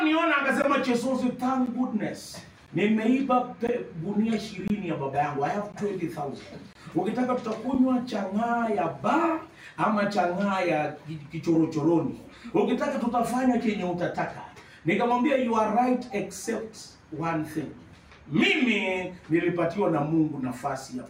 akasema Chesosi, thank goodness nimeiba gunia ishirini ya baba yangu, I have 20,000. Ukitaka tutakunywa chang'aa ya ba ama chang'aa ya kichorochoroni, ukitaka tutafanya chenye utataka. Nikamwambia you are right except one thing, mimi nilipatiwa na Mungu nafasi ya